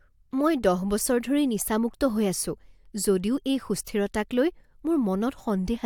মই দহ বছৰ ধৰি নিচামুক্ত হৈ আছো যদিও এই সুস্থিৰতাকলৈ মোৰ মনত সন্দেহ